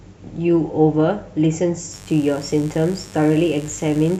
you over listens to your symptoms thoroughly examines